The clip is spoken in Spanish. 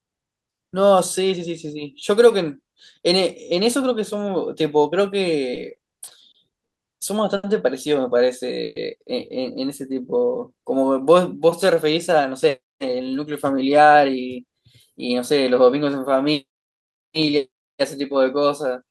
No, sí, sí, sí, sí, sí. Yo creo que en, en, e- en eso creo que somos, tipo, creo que somos bastante parecidos, me parece, en, en- en ese tipo. Como vos, vos te referís a, no sé, el núcleo familiar y, y no sé, los domingos en familia, ese tipo de cosas.